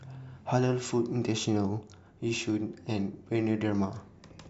Halal Foods International Yishion and Bioderma